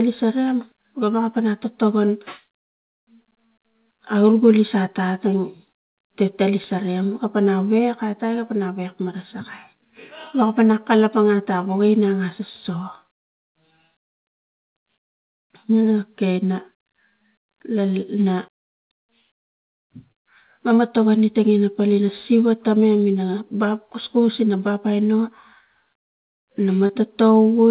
talis aram wakapanap a totogon alugi lis ata ti lalis arem kapana wek ata ka pana marasakai wapana kalapang ata wai nangas soso okai na mama togone tangine palina siva tamem ba kuskus ina bapai no ina mo totou.